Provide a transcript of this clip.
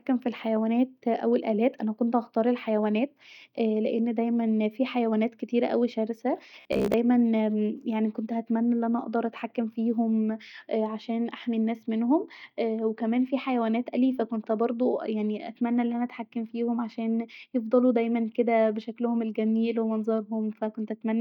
في الحيوانات أو الآلات انا كنت هختار الحيوانات لأن دايما في حيوانات كتيره اوي شرسة دايما كنت هتمني أن انا اقدر اتحكم فيهم عشان أحمي الناس منهم وكمان في حيوانات اليفه كنت بردو اتمني ان انا اتحكم فيها عشان يفضلوا دايما كدا بشكلهم الجميل ومنظرهم ف كنت اتمني